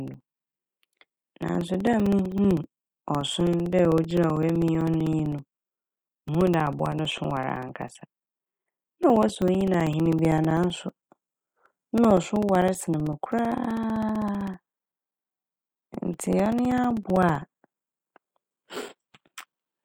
do naaso da a muhuu ɔson dɛ ogyina hɔ, emi nyi ɔno nyi no muhun dɛ abowa no so war ankasa. Na wɔse onnyin ahen bia naaso na ɔso war sen m' koraa a ntsi ɔno nye abowa